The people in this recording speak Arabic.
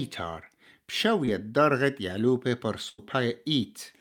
ایتار بشوية درغت يالوبة برسوباي إيت